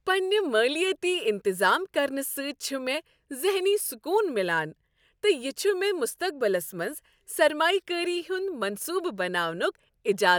پننہ مٲلیٲتی انتظام کرنہٕ سۭتۍ چھ مےٚ ذہنی سکون میلان تہٕ یہ چھ مےٚ مستقبلس منٛز سرمایہ کٲری ہنٛد منصوبہٕ بناونک